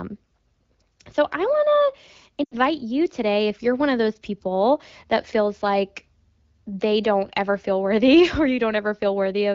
So I want to invite you today, if you're one of those people that feels like, they don't ever feel worthy or you don't ever feel worthy of,